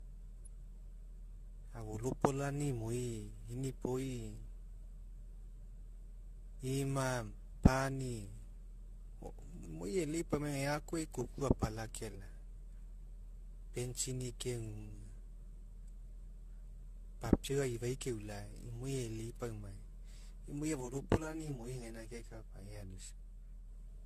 afolopolanii iomi inipoi ima pani imoi e'elei paumai gakoa kuku apala kela'a pentsink kegunii papiau aifai keulai imoi gaina kekapa aloisa